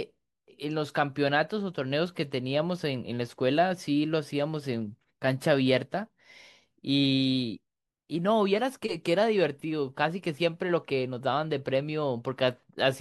en los campeonatos o torneos que teníamos en, en la escuela, sí lo hacíamos en cancha abierta. Y, y no, vieras que, que era divertido, casi que siempre lo que nos daban de premio, porque ha-